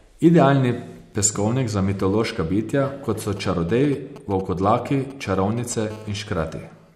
Idealni peskovnik za mitološka bitja, kot so čarodeji, volkodlaki, čarovnice in škrati.